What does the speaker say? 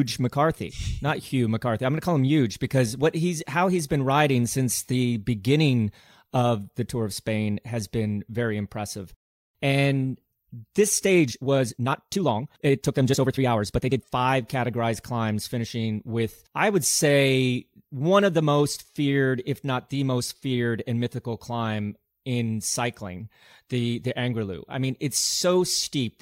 McCarthy, not Hugh McCarthy. I'm going to call him Huge because what he's how he's been riding since the beginning of the tour of Spain has been very impressive, and this stage was not too long. It took them just over three hours, but they did five categorized climbs, finishing with, I would say, one of the most feared, if not the most feared and mythical climb in cycling, the the Angliru. I mean, it's so steep